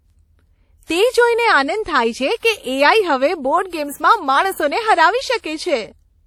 તે જોઈને આનંદ થાય છે કે એ.આઇ. હવે બોર્ડ ગેમ્સમાં માણસોને હરાવી શકે છે.